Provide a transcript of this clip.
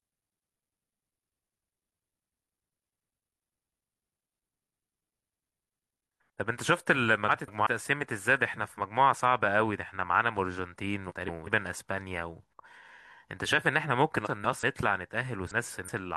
طب انت شفت المجموعات اتقسمت ازاي ده احنا في مجموعة صعبة قوي ده احنا معانا الارجنتين وتقريبا اسبانيا و... انت شايف ان احنا ممكن اصلا نطلع نتأهل وسط الناس